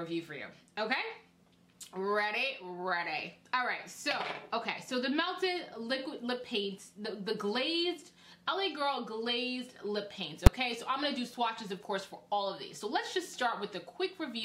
review for you okay ready ready all right so okay so the melted liquid lip paints the, the glazed LA Girl glazed lip paints, okay? So I'm gonna do swatches, of course, for all of these. So let's just start with a quick review